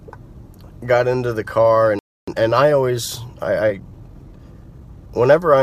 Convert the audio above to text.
got into the car, and, and I always, I, I whenever